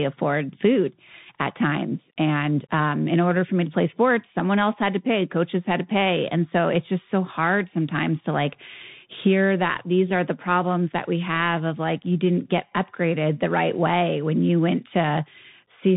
afford food at times. And um, in order for me to play sports, someone else had to pay, coaches had to pay. And so it's just so hard sometimes to like hear that these are the problems that we have of like, you didn't get upgraded the right way when you went to